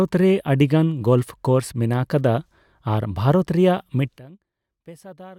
ᱨᱮ ᱟᱹᱰᱤᱜᱟᱱ golf course ᱢᱮᱱᱟᱜ ᱟᱠᱟᱫᱟ ᱟᱨ ᱵᱷᱟᱨᱚᱛ ᱨᱮᱭᱟᱜ ᱢᱤᱫᱴᱟᱝ ᱯᱮᱥᱟᱫᱟᱨ